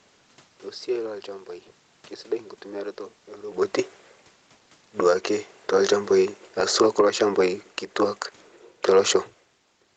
to siai lochampai keisidai nkutumiaroto ooroboti duake telchampai haswa kuloo champai kituak te losho